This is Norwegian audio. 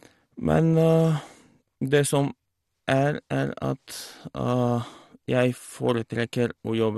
Men det som er, er at jeg foretrekker å jobbe